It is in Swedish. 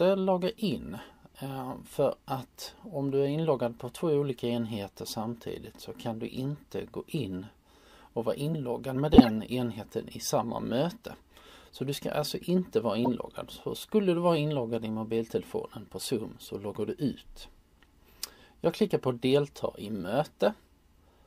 logga in eh, för att om du är inloggad på två olika enheter samtidigt så kan du inte gå in och vara inloggad med den enheten i samma möte. Så du ska alltså inte vara inloggad. Så skulle du vara inloggad i mobiltelefonen på Zoom så loggar du ut. Jag klickar på delta i möte